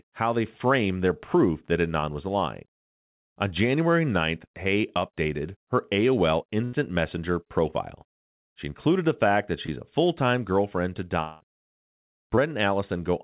how they frame their proof that Adnan was lying. On January 9th, Hae updated her AOL Instant Messenger profile. She included the fact that she's a full time girlfriend to Don. Brett and Alice go